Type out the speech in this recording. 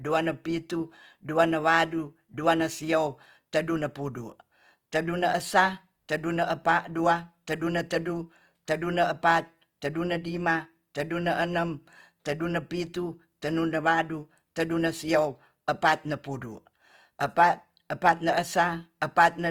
duane pitu duane wadu duane sio tedu nepudu, tedu ne esa tedu ne epa dua tedu ne tedu tedu ne epat tedu ne lima tedune enam tedune pitu tedune wadu tedune sio epat ne pudu, epat ne esa epat ne